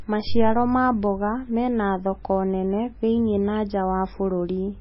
maciaro ma mboga mena thoko nene thi-inĩ na njaa wa bururi